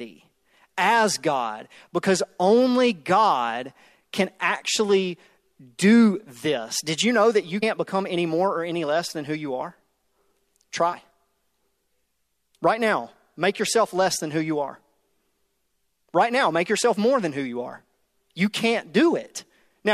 as God, because only God can actually do this. Did you know that you can't become any more or any less than who you are? Try. Right now, make yourself less than who you are. Right now, make yourself more than who you are. You can't do it. Now,